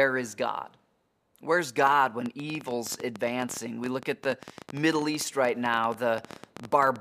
is God? Where's God when evil's advancing? We look at the Middle East right now, the